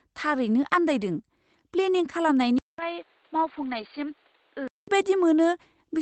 थारैनो आन्दायदों प्लेनिं खालामनायनिफ्राय मावफुंनायसिम, ओरैबादि मोनो